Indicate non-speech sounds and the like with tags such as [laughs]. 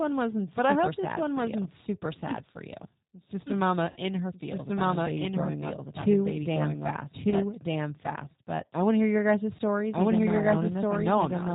But I hope this one wasn't super sad for you. [laughs] it's just a mama in her field about her baby growing up too damn fast. But I want to hear your guys' stories. Maybe I'm not alone in this. I know I'm not